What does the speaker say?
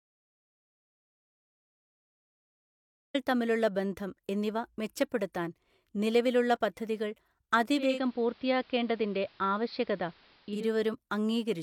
തമ്മിലുള്ള ബന്ധം എന്നിവ മെച്ചപ്പെടുത്താൻ നിലവിലുള്ള പദ്ധതികൾ അതിവേഗം പൂർത്തിയാക്കേണ്ടതിൻ്റെ ആവശ്യകത ഇരുവരും അംഗീകരിച്ചു.